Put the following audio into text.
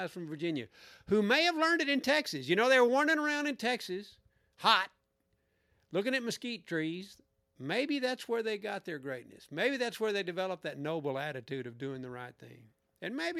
from Virginia who may have learned it in Texas. You know, they were wandering around in Texas, hot, looking at mesquite trees. Maybe that's where they got their greatness. Maybe that's where they developed that noble attitude of doing the right thing. And maybe